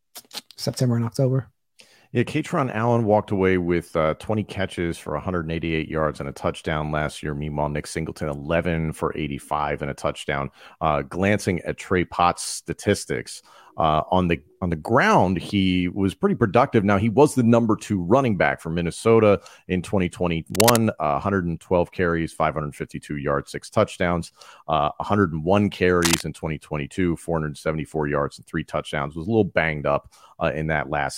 September and October. Yeah, Kaytron Allen walked away with uh, 20 catches for 188 yards and a touchdown last year. Meanwhile, Nick Singleton 11 for 85 and a touchdown. Uh, glancing at Trey Potts' statistics, uh, on the on the ground, he was pretty productive. Now he was the number two running back for Minnesota in 2021. Uh, 112 carries, 552 yards, six touchdowns. Uh, 101 carries in 2022, 474 yards and three touchdowns. Was a little banged up uh, in that last